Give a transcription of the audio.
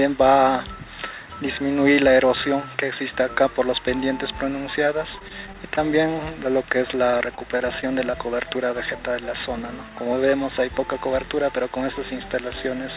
va a disminuir la erosión que existe acá por los pendientes pronunciadas y también lo que es la recuperación de la cobertura vegetal de la zona. Como vemos hay poca cobertura, pero con estas instalaciones